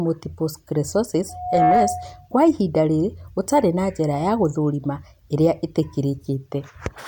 multiple sclerosis (MS), kwa ihinda rĩrĩ gũtirĩ na njĩra ya kũũthũrima ĩrĩa ĩtĩkĩrĩkĩte